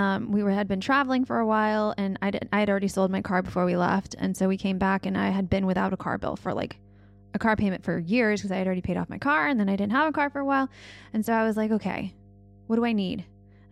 um, we were had been traveling for a while, and I I had already sold my car before we left, and so we came back, and I had been without a car bill for like a car payment for years because I had already paid off my car, and then I didn't have a car for a while, and so I was like, okay, what do I need?